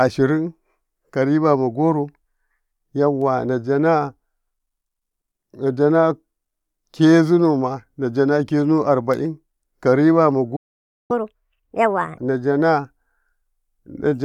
ashirin karibama goro najana kezinoma arbane ka ribama goro yawa najana